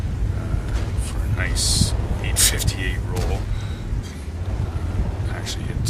uh, for a nice 858 roll. uh, actually hit,